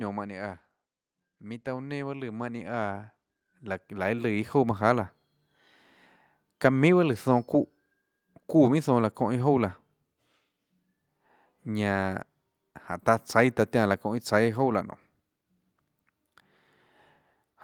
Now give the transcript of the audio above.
nionå mánhã ninã áã minhå taã çounã neinâ lùã mánhã ninã áã laê iâ lùã iâ jouà manã jahà laã çaã minhà bahâã lùã zonãçúhã çuúã minhà zonãláhã çónhã iâ jouà laã ñanã jánhå taã tsaíâ taã tiánã laã çóhã iâ tsaíâ iâ jouà laã nonê